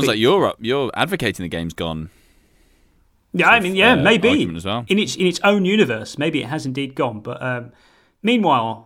but, like you're up, you're advocating the game's gone. Yeah, I mean, yeah, uh, maybe well. in its in its own universe, maybe it has indeed gone. But um, meanwhile,